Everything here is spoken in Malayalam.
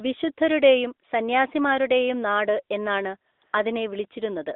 വിശുദ്ധരുടെയും സന്യാസിമാരുടെയും നാട് എന്നാണ് അതിനെ വിളിച്ചിരുന്നത്.